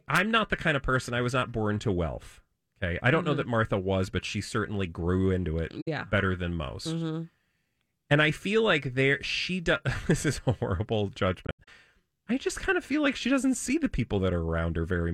I'm not the kind of person. I was not born to wealth. Okay, I don't mm-hmm. know that Martha was, but she certainly grew into it. Yeah. better than most. Mm-hmm. And I feel like there she does. this is a horrible judgment. I just kind of feel like she doesn't see the people that are around her very